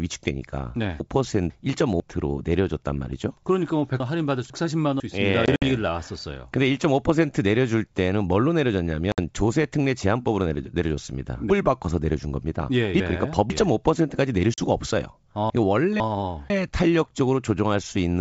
위축되니까 네. 1.5%로 내려줬단 말이죠. 그러니까 뭐 140만 원 할인 받을 수 있습니다. 예. 이런 얘기를 나왔었어요. 근데 1.5% 내려줄 때는 뭘로 내려줬냐면 조세특례 제한법으로 내려, 줬습니다 네. 그러니까 법을 바꿔서 내려준 겁니다. 예, 예. 1.5%까지 내릴 수가 없어요. 어. 원래 탄력적으로 조정할 수 있는